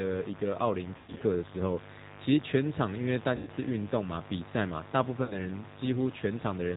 的一个奥林匹克的时候，其实全场因为大是运动嘛，比赛嘛，大部分人几乎全场的人，